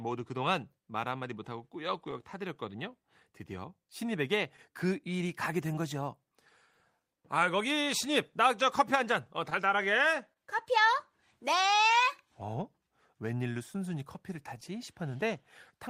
모두 그동안 말 한마디 못하고 꾸역꾸역 타드렸거든요. 드디어 신입에게 그 일이 가게 된 거죠. 아 거기 신입 나 저 커피 한잔 어, 달달하게 커피요? 네. 어? 웬일로 순순히 커피를 타지 싶었는데